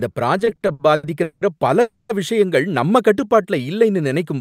ப்ராஜெக்ட்ட பாதிக்கிற பல விஷயங்கள் நம்ம கட்டுப்பாட்டுல இல்லைன்னு நினைக்கும்போது